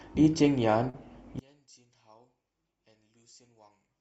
Lee Cheng Yan Wen Jinhua and Lucien Wang